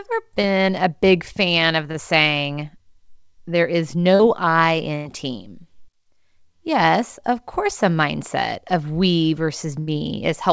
been a big fan of the saying, there is no I in team. Yes, of course, a mindset of we versus me is